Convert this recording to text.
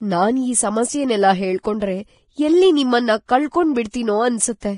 ನಾನ್ ಈ ಸಮಸ್ಯೆನೆಲ್ಲ ಹೇಳ್ಕೊಂಡ್ರೆ ಎಲ್ಲಿ ನಿಮ್ಮನ್ನ ಕಳ್ಕೊಂಬಿಡ್ತೀನೋ ಅನ್ಸತ್ತೆ.